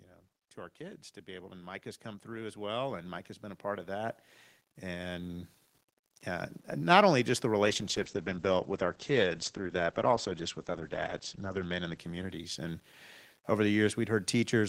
know, to our kids to be able. To, and Mike has come through as well, and Mike has been a part of that, and uh, not only just the relationships that have been built with our kids through that, but also just with other dads and other men in the communities. And over the years, we'd heard teachers.